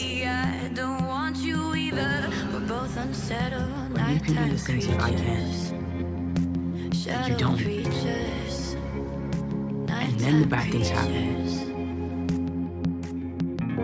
Maybe I don't want you either. We're both unsettled. But you can do the things that I can. That you don't. And then the bad things happen.